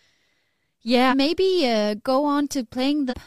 yeah maybe uh, go on to playing